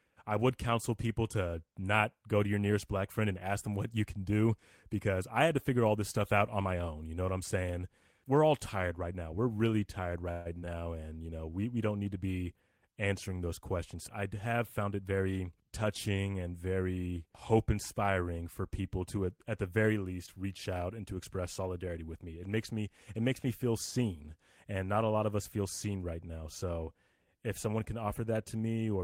I would counsel people to not go to your nearest black friend and ask them what you can do because I had to figure all this stuff out on my own. You know what I'm saying? We're all tired right now. We're really tired right now. And, you know, we, we don't need to be answering those questions. I have found it very touching and very hope inspiring for people to at, at, the very least reach out and to express solidarity with me. It makes me it makes me feel seen and not a lot of us feel seen right now. So if someone can offer that to me or